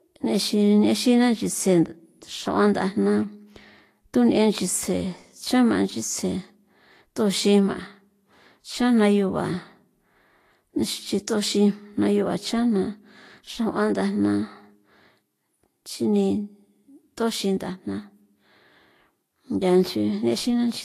nixin nixin manchitsje xra'uan ndajna tun'en nchise chan jma nchise tuxima chan jnayua ixin xituxin jnayuba chjan na xra'uan ndajna chini toxin ndajna ya nchi nexin na